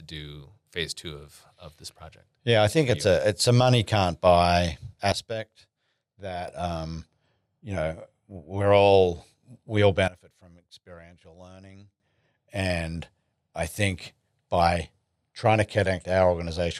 do phase two of of this project? Yeah, I think it's a it's a money can't buy aspect that um, you know we're all we all benefit from experiential learning, and I think by trying to connect our organization